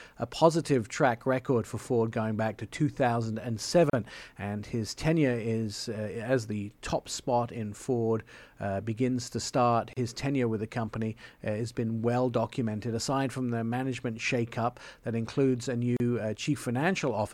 a positive track record for Ford going back to 2007, and his tenure is uh, as the top spot in Ford begins to start. His tenure with the company has been well documented. Aside from the management shakeup that includes a new uh, chief financial